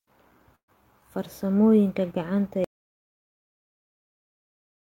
Farsamooyinka gacanta ayaa